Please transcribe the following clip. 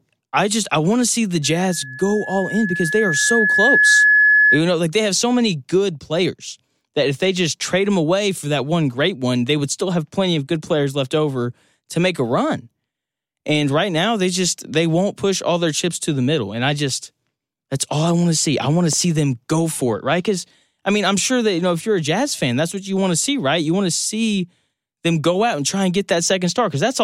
I just, I want to see the Jazz go all in because they are so close. You know, like they have so many good players that if they just trade them away for that one great one, they would still have plenty of good players left over to make a run. And right now they just they won't push all their chips to the middle and I just that's all I want to see. I want to see them go for it, right? Cuz I mean, I'm sure that you know if you're a Jazz fan, that's what you want to see, right? You want to see them go out and try and get that second star cuz that's